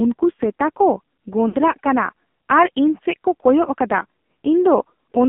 ᱩᱝᱠᱩ ᱥᱮᱛᱟᱠᱩ ᱜᱚᱸᱫᱨᱟᱜ ᱠᱟᱱᱟ ᱟᱨ ᱤᱧ ᱥᱮᱡ ᱠᱚ ᱠᱚᱭᱚᱜ ᱟᱠᱟᱫᱟ ᱾ ᱤᱧ ᱫᱚ